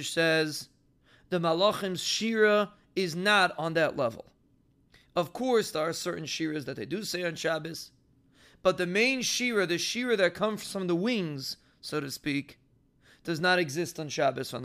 says, the Malachim's Shira is not on that level. Of course, there are certain shiras that they do say on Shabbos, but the main shira, the shira that comes from the wings, so to speak, does not exist on Shabbos on